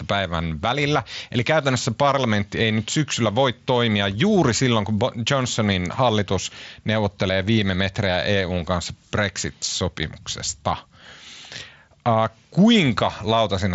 päivän välillä. Eli käytännössä parlamentti ei nyt syksyllä voi toimia juuri silloin, kun Johnsonin hallitus neuvottelee viime metrejä EUn kanssa Brexit-sopimuksesta. Kuinka lautasina